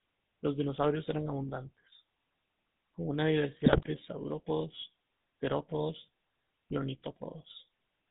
Los dinosaurios eran abundantes, con una diversidad de saurópodos, terópodos y ornitópodos.